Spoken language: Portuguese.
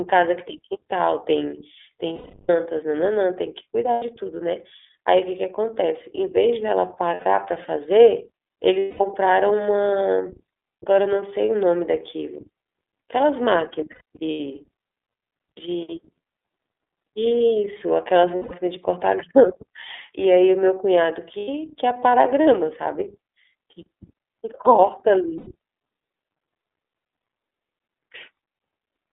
casa que tem quintal, tem, tem plantas, nananã, tem que cuidar de tudo, né? Aí o que que acontece? Em vez dela pagar para fazer, eles compraram uma, agora eu não sei o nome daquilo, aquelas máquinas de, de isso, aquelas máquinas de cortar E aí o meu cunhado que, que apara a grama, sabe? Que, que corta ali.